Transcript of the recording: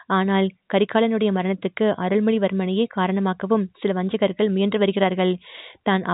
ஆனால் கரிகாலனுடைய மரணத்துக்கு அருள்மொழிவர்மனையே காரணமாக்கவும் சில வஞ்சகர்கள் முயன்று வருகிறார்கள் தான்